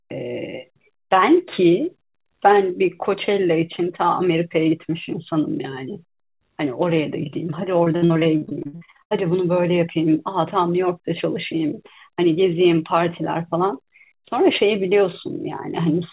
e, ben ki ben bir Coachella için ta Amerika'ya gitmiş insanım yani. Hani oraya da gideyim. Hadi oradan oraya gideyim. Hadi bunu böyle yapayım. Aa tam New York'ta çalışayım. Hani gezeyim partiler falan. Sonra şeyi biliyorsun yani hani